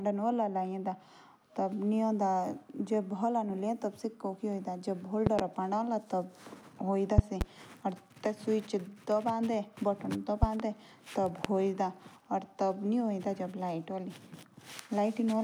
गबोर